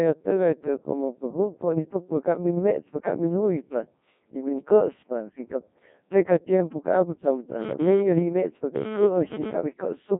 tʉgay pe como juc pʉn hʉy pʉcpa cap min mechpa ca min juypa y min cʉspa y ca peca tiempu ca aputzamotogais ney yʉji mechpa cay cʉshi y cap hʉy cʉsucpa